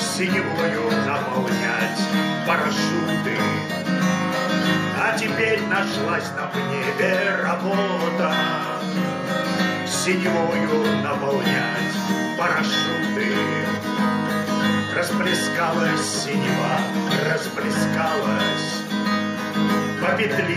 синевую заполнять парашюты. А теперь нашлась на небе работа Синевую наполнять парашюты. Расплескалась синева, расплескалась, По